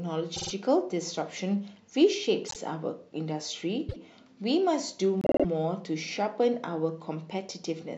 technological disruption reshapes our industry we must do more to sharpen our competitiveness